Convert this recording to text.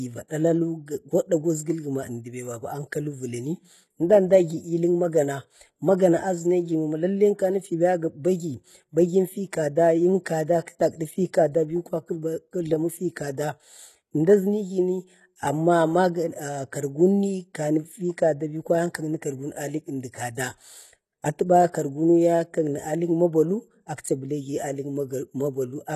gi va dalallhu godeindai ilən magana. magana əʒənegi mama ənkani lallene fi bagi, bagin fi kada, kə tagdi fi kada, kə jlama ki kada. ʒmda ʒənigini mama kargunni fi kada bi kwaya ayi ka gəni kargum ali əmdə kada. atəba kargunu yayi kagəni alək mabalu, akchi əbaligi alək mamabalu,